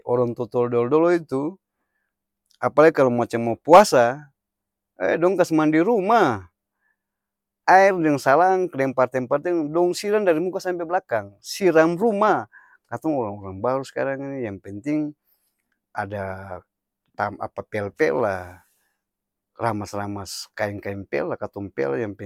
orang tua-tua dolo-dolo itu apalai kalo macam mo puasa, ee dong kas mandi rumah! Aer deng salang, deng parteng-parteng dong sirang dari muka sampe b'lakang, sirang rumah! Katong orang-orang baru s'karang ini yang penting, ada apa pel-pel la ramas-ramas kaeng-kaeng pel la katong pel, yang